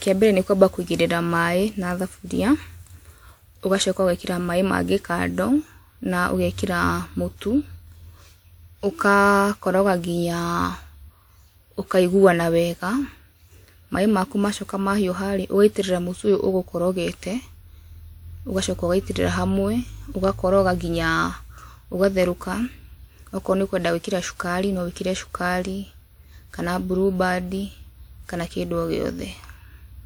kĩa mbere nĩ kwamba kũigĩrĩra maĩ na thaburia, ũgacoka ũgekĩra maĩ mangĩ kando na ũgekĩra mũtu. Ũgakoroga nginya ũkaiguana wega. Maĩ maku macoka mahiũha-rĩ, ũgaitĩrĩra mũtu ũyũ ũgũkorogete, ũgacoka ũgaitĩrĩra hamwe, ũgakoroga nginya ũgatherũka. Akorwo nĩũkwenda gwĩkĩra cukari, no wĩkĩre cukari, kana Blue Band, kana kĩndũ o gĩothe.